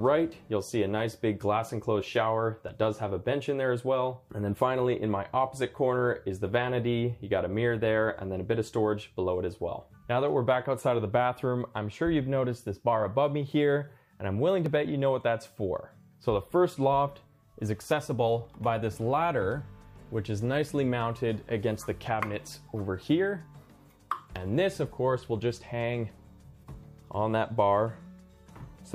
right, you'll see a nice big glass enclosed shower that does have a bench in there as well. And then finally in my opposite corner is the vanity. You got a mirror there and then a bit of storage below it as well. Now that we're back outside of the bathroom, I'm sure you've noticed this bar above me here, and I'm willing to bet you know what that's for. So the first loft is accessible by this ladder, which is nicely mounted against the cabinets over here. And this, of course, will just hang on that bar so